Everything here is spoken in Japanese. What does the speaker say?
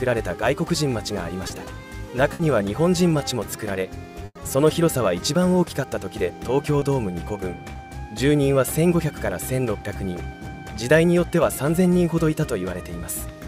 られた外国人町がありました中には日本人町も作られその広さは一番大きかった時で東京ドーム2個分住人は1500から1600人時代によっては3000人ほどいたと言われています